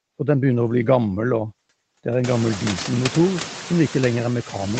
For den begynner å bli gammel, og det er en gammel dieselmotor som det ikke lenger er mekanikere